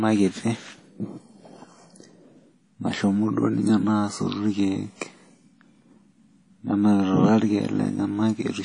ena kiti, nashomo duo ninye naa asotu irkiek, nenapita taa irkiek lenyanak